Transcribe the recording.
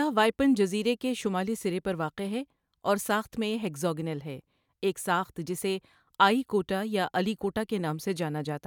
وائپن جزیرے کے شمالی سرے پر واقع ہے اور ساخت میں ہیگزاگنل ہے، ایک ساخت جسے آیی کوٹا یا علی کوٹا کے نام سے جانا جاتا